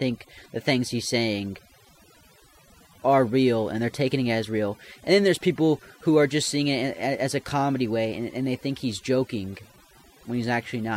think the things he's saying are real and they're taking it as real and then there's people who are just seeing it as a comedy way and, and they think he's joking when he's actually not